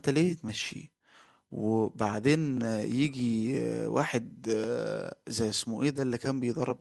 أنت ليه تمشيه وبعدين آه، يجي آه، واحد آه، زي اسمه ايه ده اللي كان بيدرب